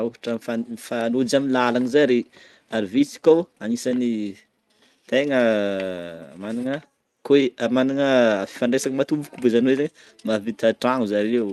ôhatra miifa- mifanozo amin'ny lalana zare ary vitsiky anisany tegna managna fifandresany matomboka bé zany hoe zany mahavita tragno zareo